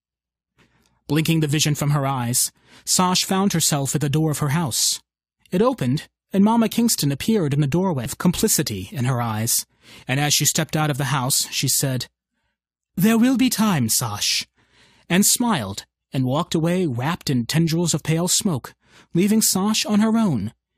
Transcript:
Blinking the vision from her eyes, Sash found herself at the door of her house. It opened, and Mama Kingston appeared in the doorway. of complicity in her eyes, and as she stepped out of the house, she said, There will be time, Sash, and smiled and walked away wrapped in tendrils of pale smoke, leaving Sash on her own,